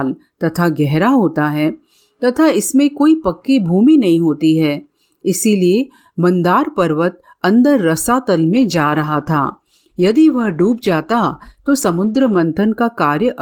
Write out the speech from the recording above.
तथा गहरा होता है तथा इसमें कोई पक्की भूमि नहीं होती है इसीलिए मंदार पर्वत अंदर रसातल में जा रहा था यदि वह डूब जाता तो समुद्र मंथन का कार्य